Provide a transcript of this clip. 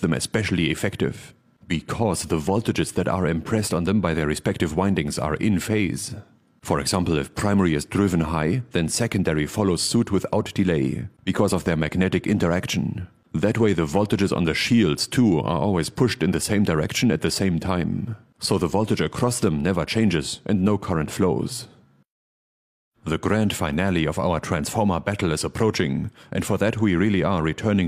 them especially effective. Because the voltages that are impressed on them by their respective windings are in phase. For example, if primary is driven high, then secondary follows suit without delay, because of their magnetic interaction. That way the voltages on the shields too are always pushed in the same direction at the same time, so the voltage across them never changes and no current flows. The grand finale of our transformer battle is approaching, and for that we really are returning